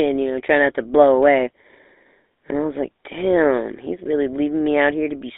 in, you know, try not to blow away. And I was like, damn, he's really leaving me out here to be